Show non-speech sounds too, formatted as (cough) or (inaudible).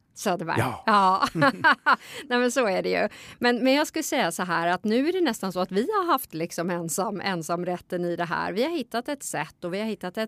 Söderberg. Ja. ja. (laughs) Nej men så är det ju. Men, men jag skulle säga så här att nu är det nästan så att vi har haft liksom ensam, ensamrätten i det här. Vi har hittat ett sätt och vi har hittat ett